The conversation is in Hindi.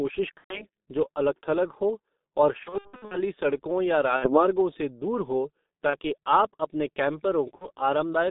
कोशिश जो अलग थलग हो और शोरगुल वाली सड़कों या राजमार्गों से दूर हो ताकि आप अपने कैम्परों आरामदायक